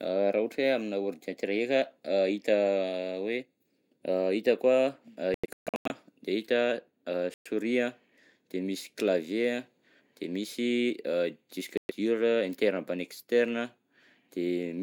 Raha ohatra hoe aminà ordinatera ndreka, hita hoe a hitako écran, de hita souris an, de misy clavier an, de misy a disque dur interne mbany externe an, de